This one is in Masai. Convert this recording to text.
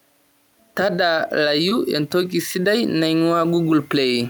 tadalayu entoki sidai naing'uaa google play